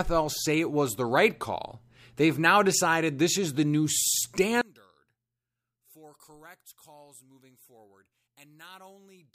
NFL say it was the right call, they've now decided this is the new standard for correct calls moving forward. And not only